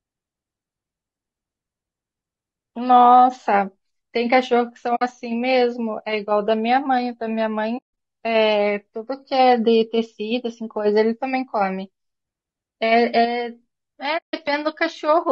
Nossa, tem cachorro que são assim mesmo. É igual da minha mãe. Da minha mãe, é, tudo que é de tecido, assim, coisa, ele também come. É, é, é, depende do cachorro.